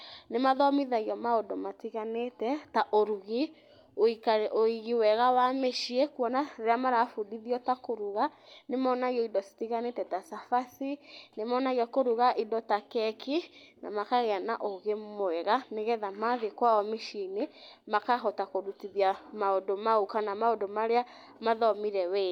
nĩ mathomithagio maũndũ matiganĩte, ta ũrugi, ũigi mwega wa mĩciĩ, kuona rĩrĩa marabundithio ta kũruga, nĩ monagio indo citiganĩte ta cabaci, nĩmonagio kũruga indo ta keki na makagĩa na ũgĩ mwega, nĩgetha mathiĩ kwao mĩciĩ-inĩ makahota kũruthia maũndũ mau kana maũndũ marĩa mathomire wĩra.